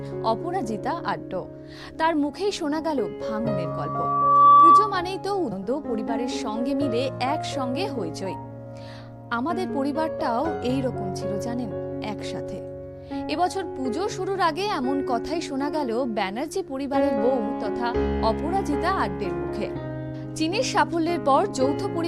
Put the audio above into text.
অপরাজিতা আড্ড তার মুখেই শোনা গেল ভাঙনের গল্প পুজো মানেই তো আনন্দ পরিবারের সঙ্গে মিলে একসঙ্গে হইচই আমাদের পরিবারটাও এই রকম ছিল জানেন একসাথে এবছর পুজো শুরুর আগে এমন কথাই শোনা গেল ব্যানার্জি পরিবারের বউ তথা অপরাজিতা আড্ডের মুখে চীনের সাফল্যের পর যৌথ